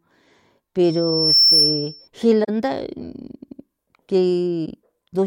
pero este xrila ntha ke nthu